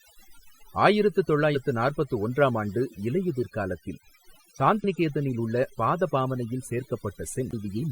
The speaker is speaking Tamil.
ஆயிரத்து தொள்ளயிரத்து நாற்பத்து ஒன்றாம் ஆண்டு இலையுதிர் காலத்தில், சாந்திநிகேதனில் உள்ள பாதபாவனையில் சேர்க்கப்பட்ட சென், கல்வியை